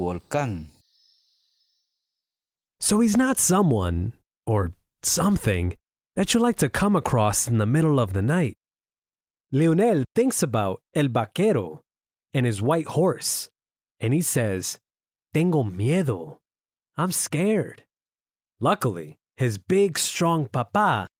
volcán. So he's not someone or something that you like to come across in the middle of the night. Leonel thinks about El Vaquero and his white horse, and he says, Tengo miedo. I'm scared. Luckily, his big, strong papa